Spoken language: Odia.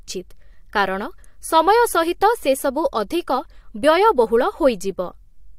ଉଚିତ, କାରଣ ସମୟ ସହିତ ସେ ସବୁ ଅଧିକ ବ୍ୟୟବହୁଳ ହୋଇଯିବ ।